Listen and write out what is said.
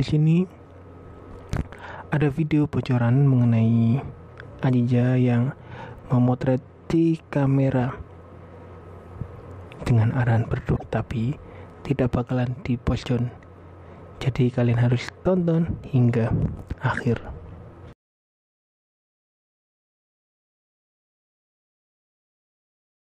di sini ada video bocoran mengenai Anija yang memotret di kamera dengan Aran berdua, tapi tidak bakalan di Jadi kalian harus tonton hingga akhir.